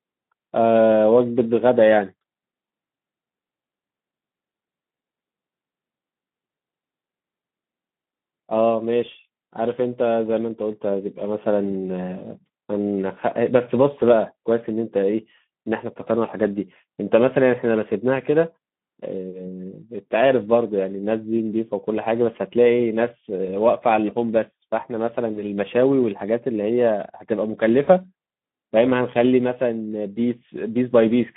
آه وجبة غدا يعني اه ماشي عارف انت زي ما انت قلت هتبقى مثلا آه هنخ... بس بص بقى كويس ان انت ايه ان احنا افتكرنا الحاجات دي انت مثلا احنا لو سيبناها كده آه انت عارف برضو يعني الناس دي نضيفة وكل حاجة بس هتلاقي ناس آه، واقفة على اللحوم بس فاحنا مثلا المشاوي والحاجات اللي هي هتبقى مكلفة فاهم هنخلي مثلا بيس بيس باي بيس